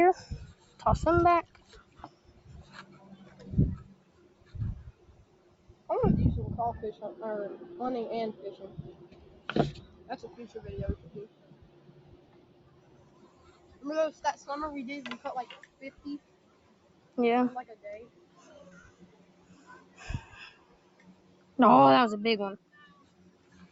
Toss him back. I'm gonna do some crawfish hunt, or hunting and fishing. That's a future video we could do. Remember those that summer we did? We caught like 50. Yeah. Like a day. No, oh, that was a big one.